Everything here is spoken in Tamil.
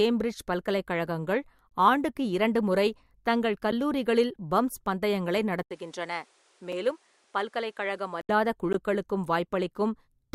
கேம்பிரிட்ஜ் பல்கலைக்கழகங்கள் ஆண்டுக்கு இரண்டு முறை தங்கள் கல்லூரிகளில் பம்ப்ஸ் பந்தயங்களை நடத்துகின்றன, மேலும் பல்கலைக்கழகம் அல்லாத குழுக்களுக்கும் வாய்ப்பளிக்கும்